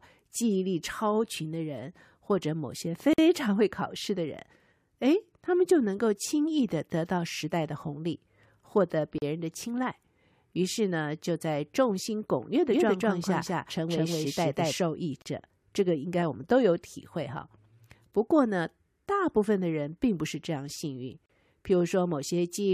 记忆力超群的人，或者某些非常会考试的人，哎，他们就能够轻易的得到时代的红利，获得别人的青睐，于是呢，就在众星拱月的状况下，成为时代的受益者。这个应该我们都有体会哈。不过呢，大部分的人并不是这样幸运。譬如说，某些记忆